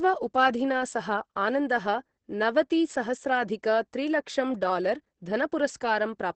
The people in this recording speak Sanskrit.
उपाधिना सह, आनन्दः नवतिसहस्राधिक त्रिलक्षं डालर् धनपुरस्कारं